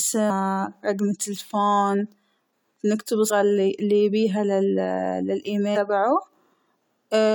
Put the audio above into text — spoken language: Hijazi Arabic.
الأسم رقم التلفون، نكتب الصيغة اللى يبيها للإيميل تبعوا اااا-